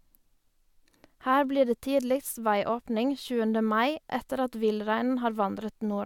Her blir det tidligst veiåpning 20. mai etter at villreinen har vandret